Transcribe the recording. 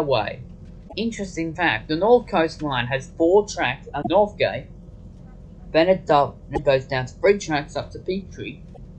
way. Interesting fact, the North Coast Line has four tracks Northgate, then it, does, it goes down to three tracks up to Petrie,